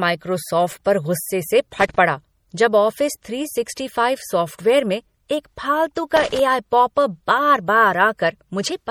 Microsoft पर गुस्से से फट पड़ा जब ऑफिस तीन सौ पैंसठ सॉफ़्टवेयर में एक फालतू का ए आई पॉपअप बार बार आ कर मुझे